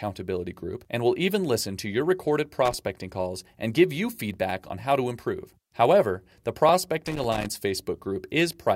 accountability group, and will even listen to your recorded prospecting calls and give you feedback on how to improve. However, the Prospecting Alliance Facebook group is private